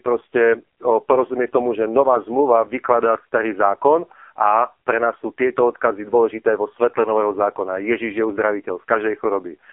proste porozumieť tomu, že nová zmluva vykladá starý zákon a pre nás sú tieto odkazy dôležité vo svetle nového zákona. Ježiš je uzdraviteľ z každej choroby.